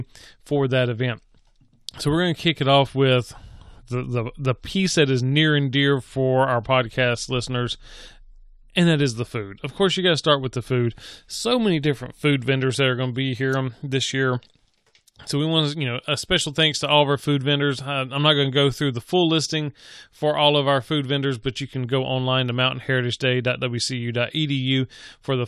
for that event. So we're going to kick it off with the, the, the piece that is near and dear for our podcast listeners and that is the food. Of course, you got to start with the food. So many different food vendors that are going to be here um, this year. So we want to, you know, a special thanks to all of our food vendors. I'm not going to go through the full listing for all of our food vendors, but you can go online to mountainheritageday.wcu.edu for the